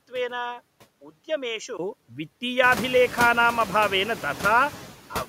उद्यमेषु वित्तीयाभिलेखानां अभावेन तथा